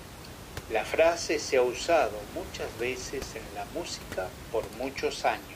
La frase se ha usado muchas veces en la música por muchos